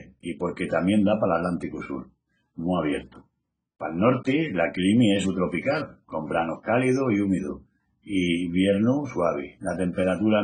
i porque tamién da pal Atlánticu Sul, mu abiertu. Pal norti la climi es sutropical, con branus cálidus i úmidus, i iviernus suavis. La temperatura